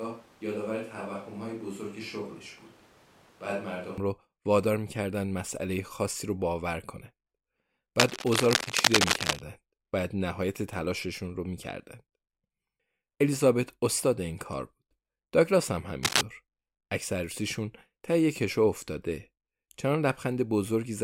یادآور های بزرگ شغلش بود. بعد مردم رو وادار میکردن مسئله خاصی رو باور کنه بعد اوزار پیچیده میکردند. بعد نهایت تلاششون رو میکردند. الیزابت استاد این کار بود. داگلاس هم همینطور. تا یه کشو افتاده. چنان لبخند بزرگی